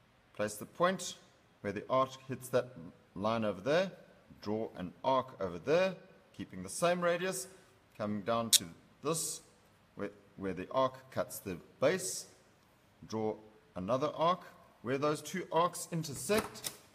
place the point where the arc hits that line over there, draw an arc over there, keeping the same radius, coming down to this where, where the arc cuts the base, draw another arc. Where those two arcs intersect,